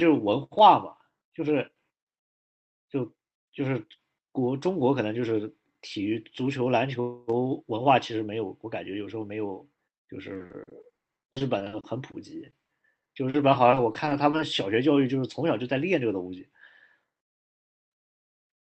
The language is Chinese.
就是文化嘛，就是就就是国中国可能就是体育、足球、篮球文化其实没有，我感觉有时候没有就是日本的很普及。就日本好像我看到他们小学教育就是从小就在练这个东西，